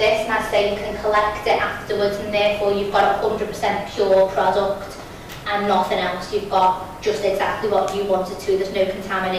this and I say you can collect it afterwards and therefore you've got a 100% pure product and nothing else. You've got just exactly what you wanted to. There's no contamination